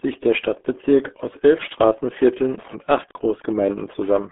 sich der Stadtbezirk aus elf Straßenvierteln und acht Großgemeinden zusammen.